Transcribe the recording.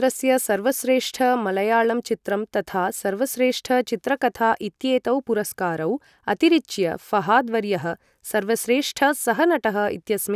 सर्वश्रेष्ठ मलयाळं चित्रं तथा सर्वश्रेष्ठ चित्रकथा इत्येतौ पुरस्कारौ अतिरिच्य ऴहाद् वर्यः सर्वश्रेष्ठ सहनटः इत्यस्मिन्